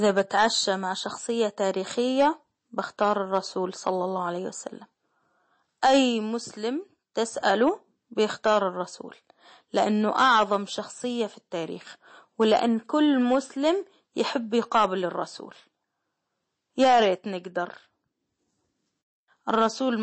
إذا بتعشى مع شخصية تاريخية بختار الرسول صلى الله عليه وسلم، أي مسلم تسأله بيختار الرسول، لأنه أعظم شخصية في التاريخ، ولإن كل مسلم يحب يقابل الرسول، يا ريت نجدر، الرسول